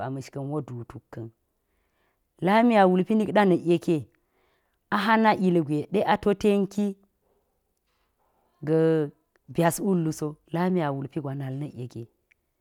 wo duu tuk ka̱n lami awulpi nik da na̱k yek a hana ilgwe ato ten ki, byas wulso, lami awulpi gwa na nikyeke